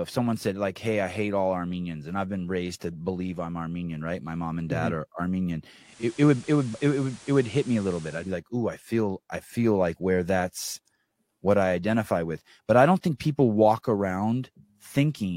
if someone said, like, hey, I hate all Armenians, and I've been raised to believe I'm Armenian, right? My mom and dad mm-hmm. are Armenian, it, it, would it would it would it would hit me a little bit. I'd be like, ooh, I feel I feel like where that's what I identify with. But I don't think people walk around thinking